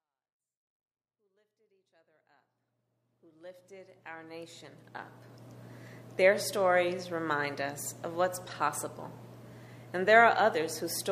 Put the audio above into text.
odds, who lifted each other up, who lifted our nation up. Their stories remind us of what's possible. And there are others whose